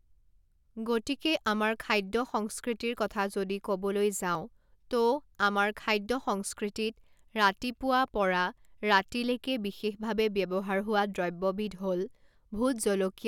গতিকে আমাৰ খাদ্য সংস্কৃতিৰ কথা যদি ক'বলৈ যাওঁ ত' আমাৰ খাদ্য সংস্কৃতিত ৰাতিপুৱা পৰা ৰাতিলেকে বিশেষভাৱে ব্যৱহাৰ হোৱা দ্ৰব্যবিধ হ'ল ভোট জলকীয়া